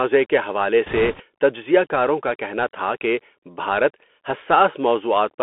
تنازعہ کے حوالے سے تجزیہ کاروں کا کہنا تھا کہ بھارت حساس موضوعات